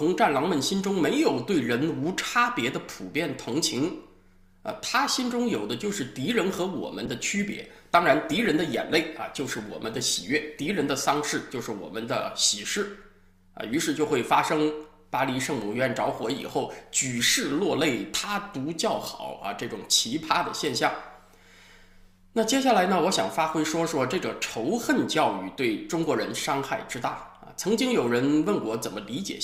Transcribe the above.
红战狼们心中没有对人无差别的普遍同情，啊，他心中有的就是敌人和我们的区别。当然，敌人的眼泪啊，就是我们的喜悦；敌人的丧事就是我们的喜事，啊，于是就会发生。巴黎圣母院着火以后，举世落泪，他独叫好啊！这种奇葩的现象。那接下来呢？我想发挥说说这种仇恨教育对中国人伤害之大啊！曾经有人问我怎么理解